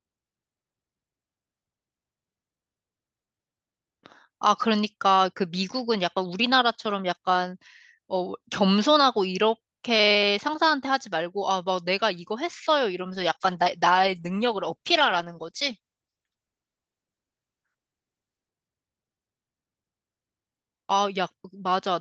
아, 그러니까 그 미국은 약간 우리나라처럼 약간 어, 겸손하고 이렇게 상사한테 하지 말고 아, 막 내가 이거 했어요 이러면서 약간 나, 나의 능력을 어필하라는 거지? 아, 야, 맞아.